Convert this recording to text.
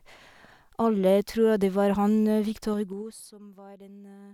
Alle tror at det var han, Victor Hugo, som var den...